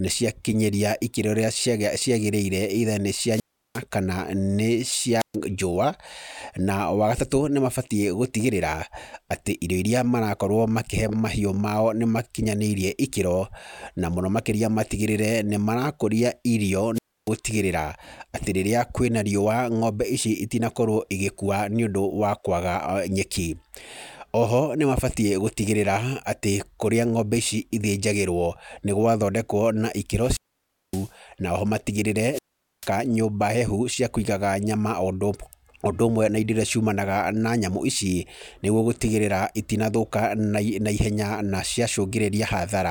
nĩciakinyanĩria ikĩro iria ciagĩrĩire either nĩ cia kana nĩ cia njũa. Na wagatatũ nĩmabatie gũtigĩrĩra atĩ irio iria marakorwo makĩhe mahiũ mao nĩmakinyanĩirie ikĩro na mũno makĩria matigĩrĩre nĩmarakũria iriyo gũtigĩrĩra atĩ rĩrĩa kwĩna riũwa ng'ombe ici itinakorwo igĩkua nĩũndũ wa kwaga nyeki. Oho nĩmabatie gũtigĩrĩra tĩ kũrĩa ng'ombe ici cithĩjagĩrwo nĩgwathondekwo na ikĩro Na oho matigĩrĩre nyũmba hehu cia kũigaga nyama o ũndũ ũmwe na indo iria ciumanaga na nyamũ ici nĩguo gũtigĩrĩra itinathũka na ihenya na ciacũngĩrĩria hathara